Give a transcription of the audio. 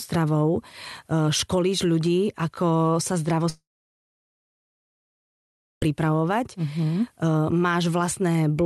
stravou, e, školíš ľudí, ako sa zdravo pripravovať. Uh-huh. Máš vlastné